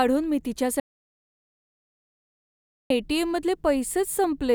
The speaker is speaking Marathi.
काढून मी तिच्यासाठी ए.टी.एम.मधले पैसेच संपलेत.